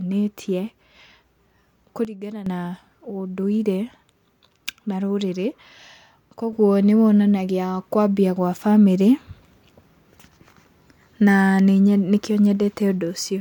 kũrĩngana na ũndũire na rũrĩrĩ. Koguo nĩwonanagia kwambia gwa bamĩrĩ na nĩkĩo nyendete ũndũ ũcio.